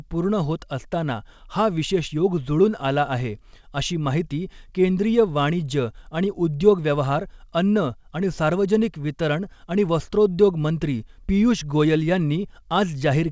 पूर्ण होत असताना हा विशेष योग जुळून आला आहे अशी माहिती केंद्रीय वाणिज्य आणि उद्योग व्यवहार, अन्न आणि सार्वजनिक वितरण आणि वस्त्रोद्योग मंत्री पीयूष गोयल यांनी आज जाहीर